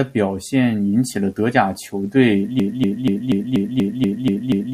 表现引起了德甲球队利